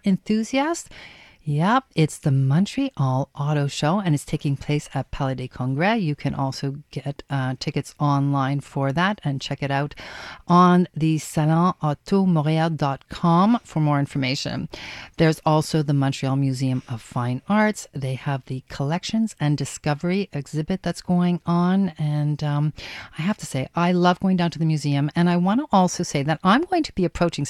enthusiast, Yep, it's the Montreal Auto Show and it's taking place at Palais des Congrès. You can also get uh, tickets online for that and check it out on the salonautomontréal.com for more information. There's also the Montreal Museum of Fine Arts. They have the Collections and Discovery exhibit that's going on. And um, I have to say, I love going down to the museum. And I want to also say that I'm going to be approaching